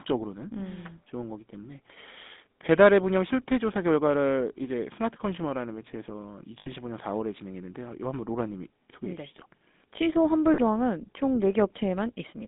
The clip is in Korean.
궁극적으로는 음. 좋은 거기 때문에 배달앱 운영 실태 조사 결과를 이제 스마트 컨슈머라는 매체에서 2015년 4월에 진행했는데요. 이거 한번 로라님이 소개해 네. 주시죠. 취소 환불 조항은 총 4개 업체에만 있습니다.